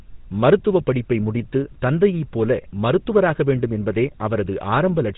மருத்துவப் படிப்பை முடித்து, தந்தையைப் போல மருத்துவராக வேண்டும் என்பதே அவரது ஆரம்ப